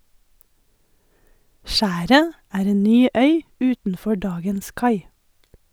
Skjæret er en ny øy utenfor dagens kai.